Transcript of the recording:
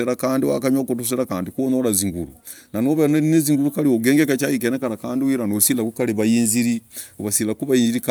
kande wakanywaku kwonyora izinguru. Na nove nizinguru kari ugengeraku akachai kene kara usilaku avayinziri